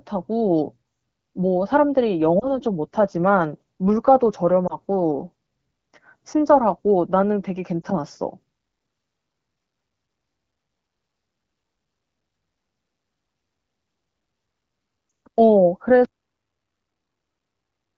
깨끗하고 뭐 사람들이 영어는 좀 못하지만 물가도 저렴하고 친절하고 나는 되게 괜찮았어. 어, 그래서 그때는